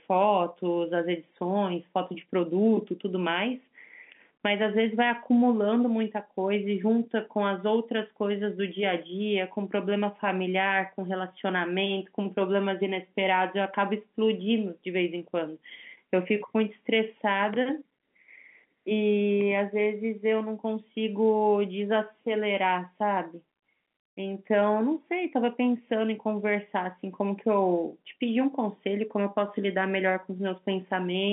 fotos, as edições, foto de produto, tudo mais. Mas às vezes vai acumulando muita coisa e junta com as outras coisas do dia a dia, com problema familiar, com relacionamento, com problemas inesperados, eu acabo explodindo de vez em quando. Eu fico muito estressada e às vezes eu não consigo desacelerar, sabe? Então, não sei, tava pensando em conversar assim, como que eu te pedir um conselho, como eu posso lidar melhor com os meus pensamentos,